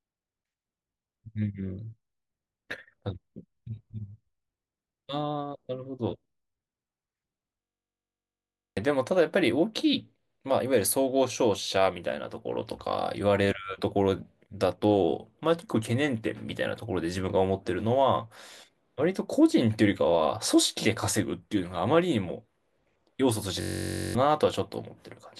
ーうんうんあうんうんあー、なるほど。でも、ただやっぱり大きい、まあ、いわゆる総合商社みたいなところとか言われるところだと、まあ、結構懸念点みたいなところで自分が思ってるのは、割と個人っていうよりかは、組織で稼ぐっていうのがあまりにも要素としてなとはちょっと思ってる感じ